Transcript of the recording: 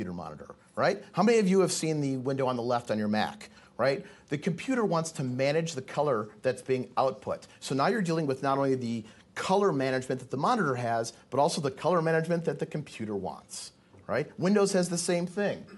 monitor, right? How many of you have seen the window on the left on your Mac, right? The computer wants to manage the color that's being output. So now you're dealing with not only the color management that the monitor has, but also the color management that the computer wants, right? Windows has the same thing,